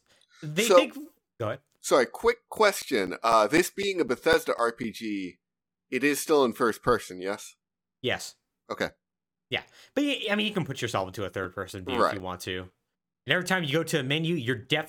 They so, think. Go ahead. Sorry, quick question. Uh, this being a Bethesda RPG, it is still in first person, yes? Yes. Okay. Yeah, but I mean, you can put yourself into a third person view right. if you want to. And every time you go to a menu, you're definitely